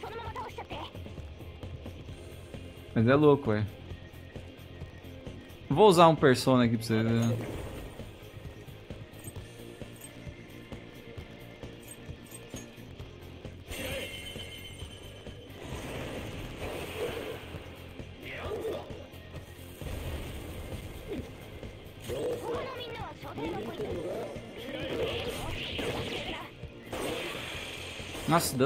Mas é louco, é. Vou usar um persona aqui pra vocês verem. Nossa,